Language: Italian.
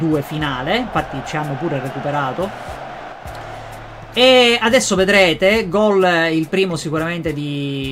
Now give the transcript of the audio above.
finale, infatti ci hanno pure recuperato. E adesso vedrete, gol il primo sicuramente di